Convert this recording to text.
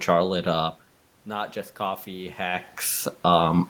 Charlotte. Uh, not just coffee, Hex, um,